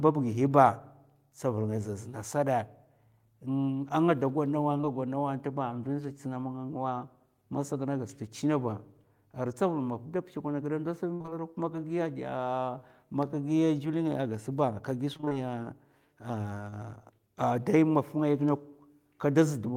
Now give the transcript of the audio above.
bab gihi ba tsavul nga zna sa dè. a nga do gwad nawa nga gwad nawa tba ndun za tsna manga ngwa man sa gan a gas ta chinè ba arai tsavul maf da pchèkwènè gida ndo sabi makla madok ma ka man ka ga juli ngaya gas ba, kagi su ngaya a dai maf ngai ginok kada zd